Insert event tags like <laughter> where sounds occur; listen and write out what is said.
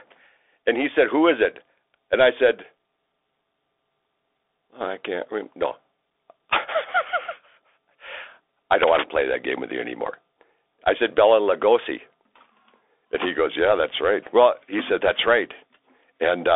and he said, Who is it? And I said, oh, I can't remember. No. <laughs> I don't want to play that game with you anymore. I said, Bela Lugosi. And he goes, "Yeah, that's right." Well, he said, "That's right," and